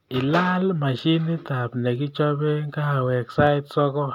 Ilaal mashinitab negochope kahawek sait sogol